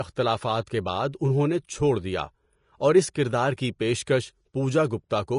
اختلافات کے بعد انہوں نے چھوڑ دیا اور اس کردار کی پیشکش پوجا گپتا کو